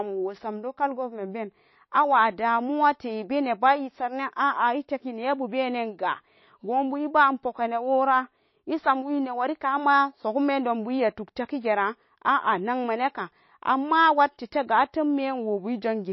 kamwo sam local government ben, awa damuwa tebo neba isarenen a'a iteki nebubenen ga gobu iba pogene wora isam wi newari kama sogon mendenbu iya tug tegi gera neka, amma awatti tega ateb menwobu dangi